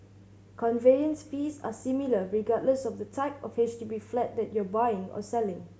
conveyance fees are similar regardless of the type of H D B flat that you are buying or selling